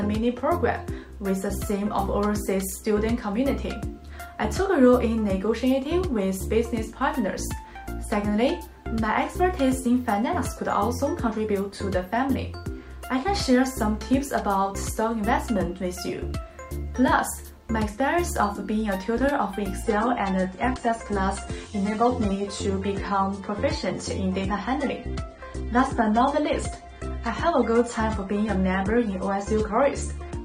mini program with the theme of overseas student community. I took a role in negotiating with business partners. Secondly, my expertise in finance could also contribute to the family. I can share some tips about stock investment with you. Plus, my experience of being a tutor of Excel and the Access class enabled me to become proficient in data handling. Last but not the least, I have a good time for being a member in OSU chorus